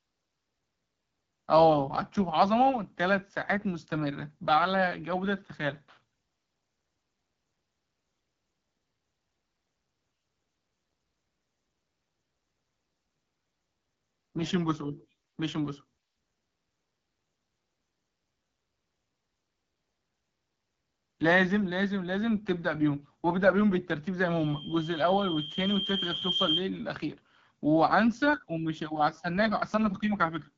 اه هتشوف عظمة ثلاث ساعات مستمرة بأعلى جودة تتخيل مش امبوسول مش امبوسول لازم لازم لازم تبدأ بيهم وابدأ بيهم بالترتيب زي ما هم الجزء الأول والتاني والتالت لغاية توصل ليه للأخير وعنسى ومش وهستناك هستنى تقييمك على فكرة